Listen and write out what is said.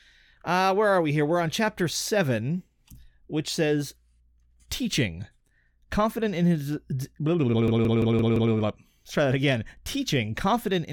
Uh, where are we here? We're on chapter seven which says teaching. Confident in his. Blah, blah, blah, Let's try that again. Teaching. Confident in